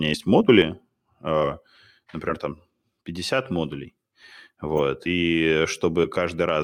меня есть модули, э, например, там 50 модулей, вот, и чтобы каждый раз